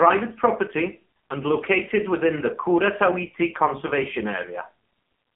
private property and located within the Kura Tawhiti Conservation Area.